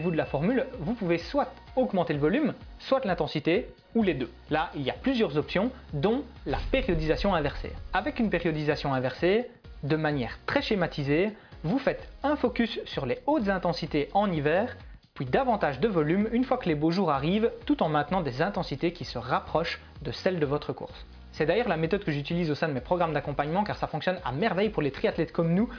de la formule, vous pouvez soit augmenter le volume, soit l'intensité, ou les deux. Là, il y a plusieurs options, dont la périodisation inversée. Avec une périodisation inversée, de manière très schématisée, vous faites un focus sur les hautes intensités en hiver, puis davantage de volume une fois que les beaux jours arrivent, tout en maintenant des intensités qui se rapprochent de celles de votre course. C'est d'ailleurs la méthode que j'utilise au sein de mes programmes d'accompagnement car ça fonctionne à merveille pour les triathlètes comme nous